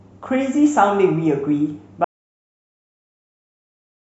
crazy sounding we agree but